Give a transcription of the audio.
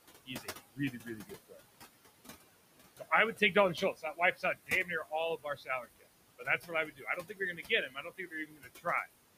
He's a really really good player. So I would take Dalton Schultz. That wipes out damn near all of our salary cap. But that's what I would do. I don't think they're going to get him. I don't think they're even going to try